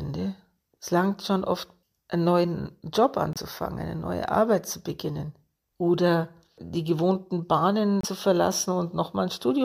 Es langt schon oft, einen neuen Job anzufangen, eine neue Arbeit zu beginnen oder die gewohnten Bahnen zu verlassen und nochmal ein Studium